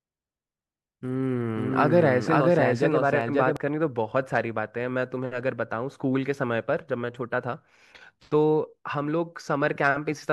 हम्म अगर ऐसे नॉस्टैल्जिया के बारे में बात करनी तो बहुत सारी बातें हैं मैं तुम्हें अगर बताऊं स्कूल के समय पर जब मैं छोटा था तो हम लोग समर कैंप इसी